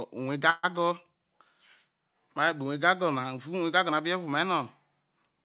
uwor egago ma je kpoho uwor egago na evao uwor egagona a be je uve oma no